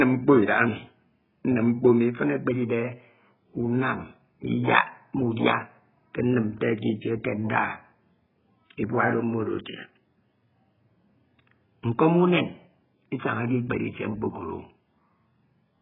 mkpo idahaemi nnim mkpo mi ifin ekedide unam me iyak me udia ke nnim nte ketie eke ndaha ebuaoro mmodo etie nkom unem isañake ikpere itie mkpokro o,